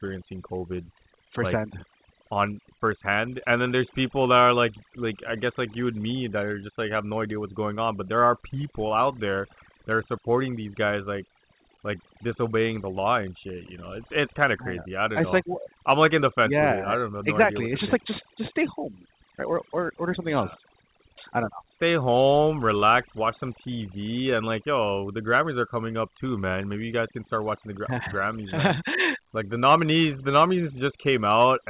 experiencing COVID firsthand, like, on firsthand, and then there's people that are like, like I guess like you and me that are just like have no idea what's going on. But there are people out there that are supporting these guys, like like disobeying the law and shit. You know, it's it's kind of crazy. Yeah. I don't it's know. Like, I'm like in the fence. Yeah, I don't know. No exactly. It's just like just just stay home, right? Or or order something yeah. else. I don't know. Stay home, relax, watch some TV, and like, yo, the Grammys are coming up too, man. Maybe you guys can start watching the Gra- Grammys, man. like the nominees, the nominees just came out,